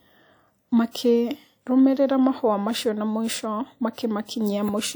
Makĩrũmĩrĩra mahũa macio na mũico makĩmakinyia mũciĩ.